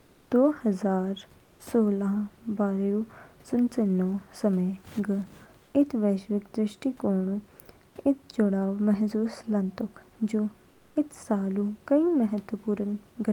दो हजार सोलह बारेऊ सुचेनो समय, ग इद वैश्विक दृष्टिकोण इस जुड़ाव महसूस लानटोक। जू इद सालऊ कई महत्वपूर्ण